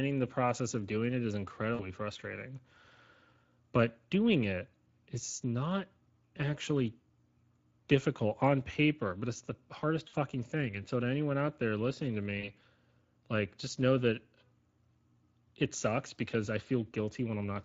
learning the process of doing it is incredibly frustrating. But doing it, it's not actually difficult on paper, but it's the hardest fucking thing. And so to anyone out there listening to me, like just know that it sucks because I feel guilty when I'm not